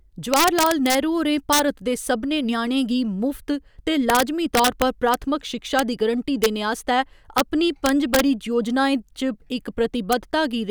जवाहर लाल नेहरू होरें भारत दे सभनें ञ्याणें गी मुफ्त ते लाजमी तौर पर प्राथमिक शिक्षा दी गरंटी देने आस्तै अपनी पंजब'री योजनाएं च इक प्रतिबद्धता गी